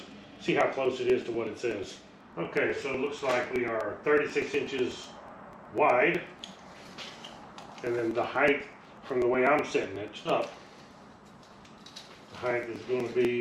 see how close it is to what it says. Okay, so it looks like we are 36 inches wide. And then the height from the way I'm setting it, up, the height is going to